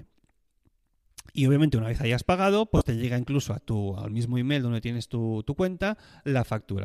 Y obviamente una vez hayas pagado, pues te llega incluso a tu, al mismo email donde tienes tu, cuenta la factura.